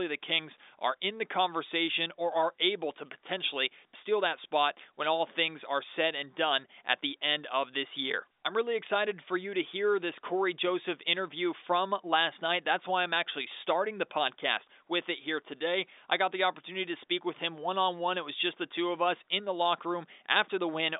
the Kings are in the conversation or are able to potentially steal that spot when all things are said and done at the end of this year. I'm really excited for you to hear this Cory Joseph interview from last night. That's why I'm actually starting the podcast with it here today. I got the opportunity to speak with him one on one. It was just the two of us in the locker room after the win